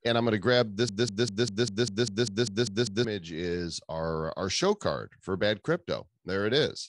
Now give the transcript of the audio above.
and I'm going to grab this image is our our show card for Bad Crypto. There it is.